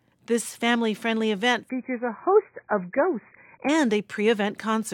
This family friendly event features a host of ghosts and a pre event concert.